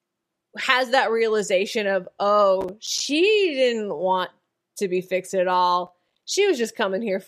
has that realization of oh she didn't want to be fixed at all. She was just coming here